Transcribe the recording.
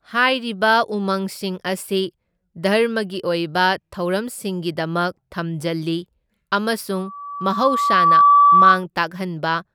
ꯍꯥꯏꯔꯤꯕ ꯎꯃꯪꯁꯤꯡ ꯑꯁꯤ ꯙꯔꯝꯒꯤ ꯑꯣꯏꯕ ꯊꯧꯔꯝꯁꯤꯡꯒꯤꯗꯃꯛ ꯊꯝꯖꯜꯂꯤ ꯑꯃꯁꯨꯡ ꯃꯍꯧꯁꯥꯅ ꯃꯥꯡꯇꯥꯛꯍꯟꯕ